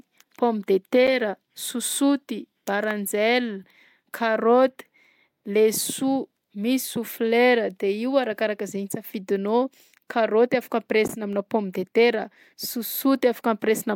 pomme de terra, sosoty, baranjel, karaoty, laisoa, misy choux fleur. De io arakaraka zay tsafidinao, karaoty afaka ampiraisina aminà pomme de terra, sosoty afaka ampiraisina